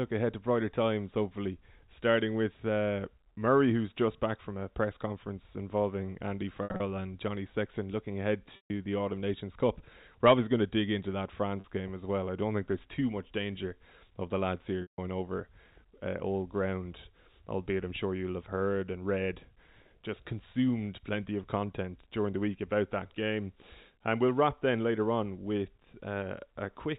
look ahead to brighter times. Hopefully, starting with uh, Murray, who's just back from a press conference involving Andy Farrell and Johnny Sexton, looking ahead to the Autumn Nations Cup. We're obviously going to dig into that France game as well. I don't think there's too much danger of the lads here going over uh, old ground, albeit I'm sure you'll have heard and read just consumed plenty of content during the week about that game. And we'll wrap then later on with uh, a quick